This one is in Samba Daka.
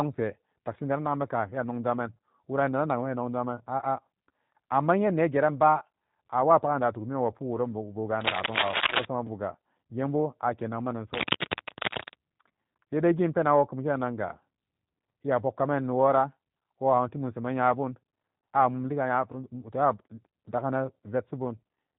inonshe tacshinma iyanon gaman aca, amma iyenegeran ba a wopagan da toc mi wo pukwo eyapuk kamanan newora waman tom shiman nyabum amumlega nyabum